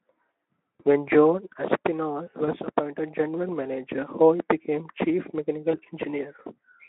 When John Aspinall was appointed General Manager, Hoy became Chief Mechanical Engineer.